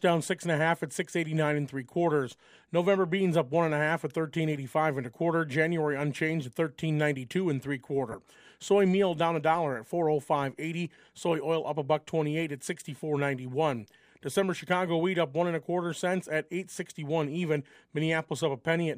down six and a half at 689 and three quarters. November beans up one and a half at 1385 and a quarter. January unchanged at 1392 and three quarter. Soy meal down a dollar at 405.80. Soy oil up a buck 28 at 64.91. December Chicago wheat up one and a quarter cents at 861 even. Minneapolis up a penny at